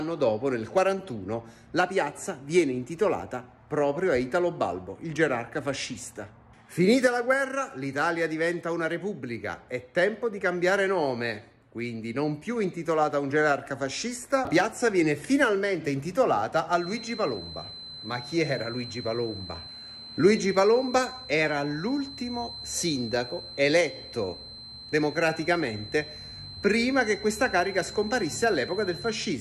dopo, nel 1941, la piazza viene intitolata proprio a Italo Balbo, il gerarca fascista. Finita la guerra, l'Italia diventa una repubblica, è tempo di cambiare nome. Quindi non più intitolata a un gerarca fascista, piazza viene finalmente intitolata a Luigi Palomba. Ma chi era Luigi Palomba? Luigi Palomba era l'ultimo sindaco eletto democraticamente prima che questa carica scomparisse all'epoca del fascismo,